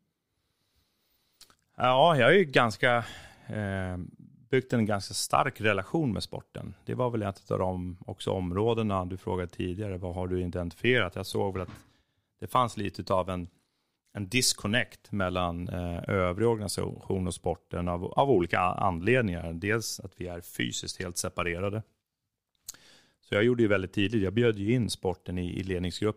Ja, jag har ju ganska, eh, byggt en ganska stark relation med sporten. Det var väl ett av de också områdena du frågade tidigare. Vad har du identifierat? Jag såg väl att det fanns lite av en, en disconnect mellan eh, övrig organisation och sporten av, av olika anledningar. Dels att vi är fysiskt helt separerade. Så jag gjorde ju väldigt tidigt, jag bjöd ju in sporten i, i ledningsgruppen,